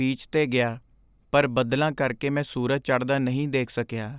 Beach 'ਤੇ ਗਿਆ, ਪਰ ਬੱਦਲਾਂ ਕਰਕੇ ਮੈਂ ਸੂਰਜ ਚੜਦਾ ਨਹੀਂ ਦੇਖ ਸਕਿਆ।